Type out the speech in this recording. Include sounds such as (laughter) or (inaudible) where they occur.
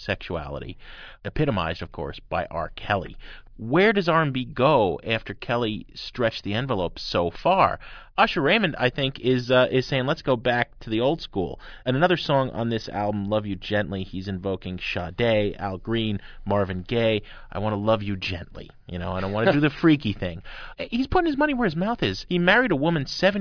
sexuality, epitomized of course by R. Kelly, where does R&B go after Kelly stretched the envelope so far? Usher Raymond, I think, is uh, is saying let's go back to the old school. And another song on this album, "Love You Gently," he's invoking Sade, Al Green, Marvin Gaye. I want to love you gently, you know. I don't want to do the freaky thing. (laughs) He's putting his money where his mouth is. He married a woman seven